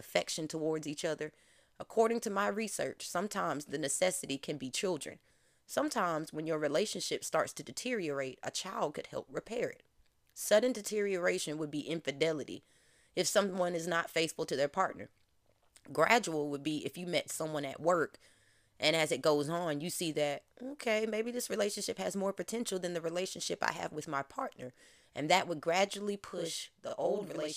affection towards each other. According to my research, sometimes the necessity can be children. Sometimes, when your relationship starts to deteriorate, a child could help repair it. Sudden deterioration would be infidelity if someone is not faithful to their partner. Gradual would be if you met someone at work and as it goes on, you see that, okay, maybe this relationship has more potential than the relationship I have with my partner. And that would gradually push the old